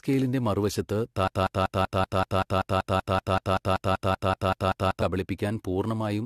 സ്കെയിലിന്റെ മറുവശത്ത് കബളിപ്പിക്കാൻ പൂർണ്ണമായും